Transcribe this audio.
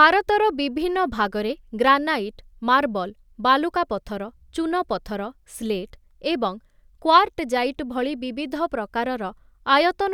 ଭାରତର ବିଭିନ୍ନ ଭାଗରେ ଗ୍ରାନାଇଟ, ମାର୍ବଲ, ବାଲୁକା ପଥର, ଚୂନପଥର, ସ୍ଲେଟ, ଏବଂ କ୍ୱାର୍ଟଜାଇଟ ଭଳି ବିବିଧ ପ୍ରକାରର